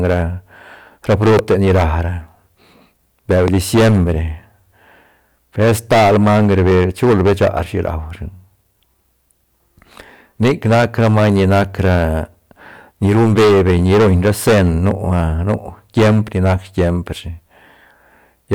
ra frute ni rara beu diciembre per stal manga rbe chul rbe sharashi rau rashi nic nac ra maiñ ni nac ra ni rumbe beñ ni ruñ ra sen nua nu tiemp ni nac tiemp ra shi lla